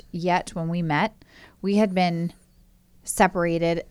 yet when we met, we had been separated and